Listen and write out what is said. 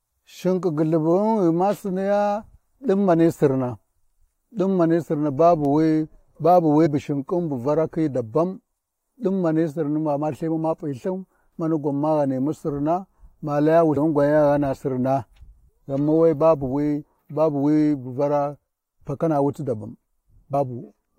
Shinƙi gyullhubughima ghi ma siniya, ɗin mani Sirna, ɗin mani Sirna babu wi, babu wi bu shinkin bu Varakhi dabam, ɗin mani Sirna ba ma Lthin ma P’iLthin, ma ghanimu sirna ma laya gwan WuLthughima gwan ya ghan sirna, ghama we-e babu wi-babu wi bu vara pakana wuti daban, babu,